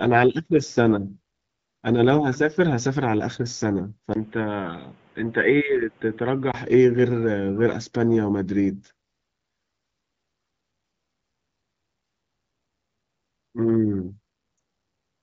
انا على اخر السنه انا لو هسافر هسافر على اخر السنه فانت انت ايه تترجح ايه غير غير اسبانيا ومدريد امم